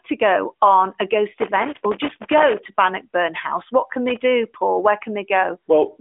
to go on a ghost event or just go to Bannockburn House? What can they do, Paul? Where can they go? Well,